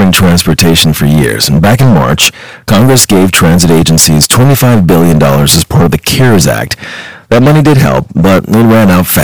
transportation for years, and back in March, Congress gave transit agencies $25 billion as part of the CARES Act. That money did help, but it ran out